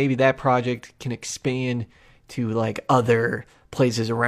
maybe that project can expand to like other places around